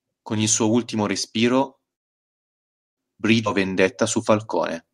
Con il suo ultimo respiro, Brigid vendetta su Falcone.